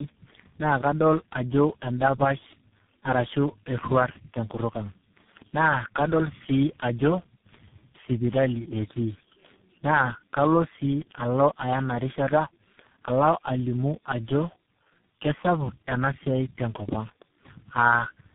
naa eruat esipitali na kesapuk te nkop ang.